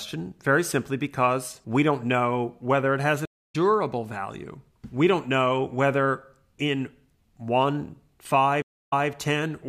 question very simply because we don't know whether it has durable value. We don't know whether in one five, ten,